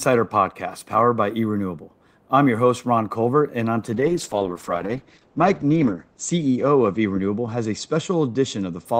Insider Podcast, powered by eRenewable. I'm your host, Ron Culver, and on today's Follower Friday, Mike Nemer, CEO of eRenewable, has a special edition of the Follower